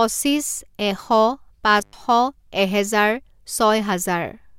পঁচিছ, এশ, পাচঁশ, এহেজাৰ, ছয় হাজাৰ